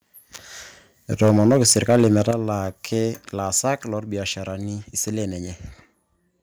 Ketoomonoki sirkali metalaaki ilaasak lebiashara isilen enye